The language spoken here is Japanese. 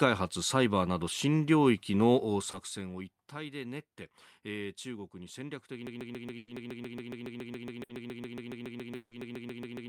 開発サイバーなど新領域の作戦を一体で練って、えー、中国に戦略的積